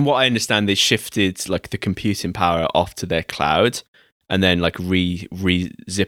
what I understand, they shifted like the computing power off to their cloud, and then like re re zipped